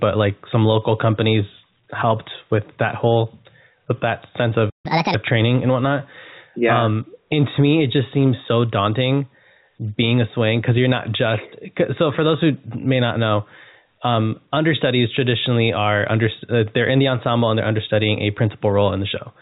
but like some local companies helped with that whole with that sense of uh, that side of training and whatnot yeah um, and to me it just seems so daunting being a swing because you're not just so for those who may not know um, understudies traditionally are under uh, they're in the ensemble and they're understudying a principal role in the show